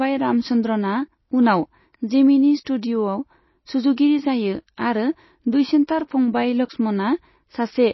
फंबायरामचन्द्रनआ उनाव जेमिनी स्टुडिय'आव सुजुगिरि जायो आरो दुइसिनथार फंबाय लक्ष्मणआ सासे